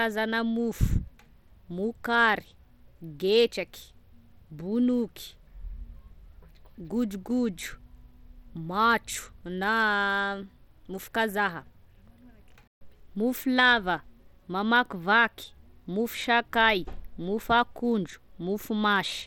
Karazana mofo: mokary, getraky, bonoky, godrogodro, matro na mofo kazaha, mofolava, mamakivaky, mofo sakay, mofo akondro, mofo masy.